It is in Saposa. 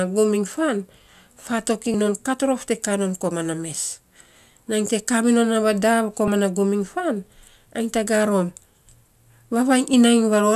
gum infan fatok kain non katnrof te kaa non koman a mes, nainy te kaa non a madav koman na gum iny tagaa rom vavainy inainy varora,